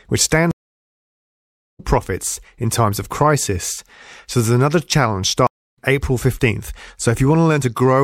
which stands Profits in Times of Crisis. So, there's another challenge starting April 15th. So, if you want to learn to grow